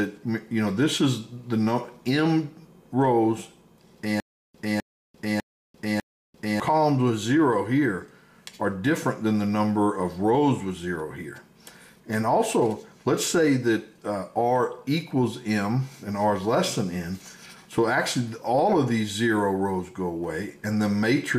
that, you know, this is the no M rows and columns with zero here are different than the number of rows with zero here. And also, let's say that uh, R equals M and R is less than N. So actually all of these zero rows go away and the matrix